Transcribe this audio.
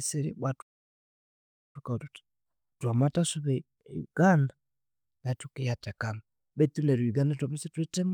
eyisirya bwathukabuwa thuthi thwamathasuba eUganda yithukiyathekana, bethu neryo euganda yithwabya sithuwithe